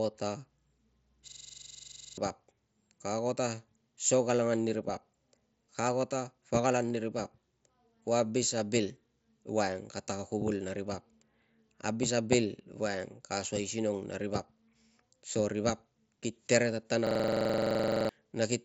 ta vap- ka ago ta sogalangan ni ri vap, ka ago ta pagal ani ri vap, ku abis a bil woiang ka tak akuvul na ri vap- abis a bil woiang ka asoisinong na ri vap so ri vap ki tere tatana na ki